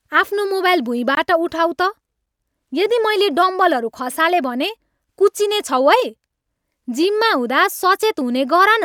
आफ्नो मोबाइल भुइँबाट उठाऊ त, यदि मैले डम्बलहरू खसालेँ भने कुच्चिने छौ है, जिममा हुँदा सचेत हुने गर